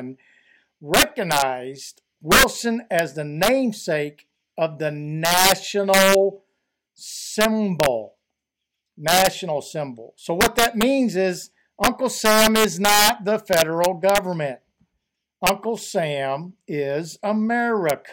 recognized Wilson as the namesake of the national symbol. National symbol. So, what that means is Uncle Sam is not the federal government. Uncle Sam is America.